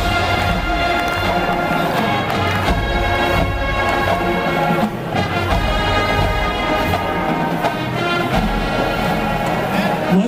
Let's